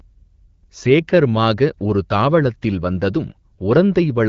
சேகர் மாகஒரு தாவளத்தில் வந்ததும் உறந்தைவளர்